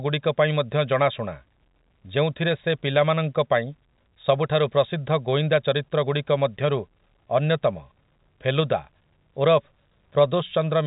ପାଇଁ ମଧ୍ୟ ଜଣାଶୁଣା, ଯେଉଁଥିରେ ସେ ପିଲାମାନଙ୍କ ପାଇଁ ସବୁଠାରୁ ପ୍ରସିଦ୍ଧ ଗୋଇନ୍ଦା ଚରିତ୍ରଗୁଡ଼ିକ ମଧ୍ୟରୁ ଅନ୍ୟତମ, ଫେଲୁଦା, ଓରଫ୍, 'ପ୍ରଦୋଷ ଚନ୍ଦ୍ର